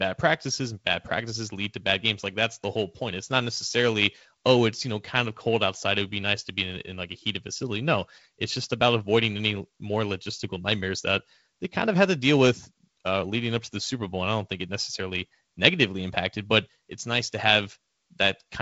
bad practices and bad practices lead to bad games like that's the whole point it's not necessarily oh it's you know kind of cold outside it would be nice to be in, in like a heated facility no it's just about avoiding any more logistical nightmares that they kind of had to deal with uh, leading up to the super bowl and i don't think it necessarily negatively impacted but it's nice to have that kind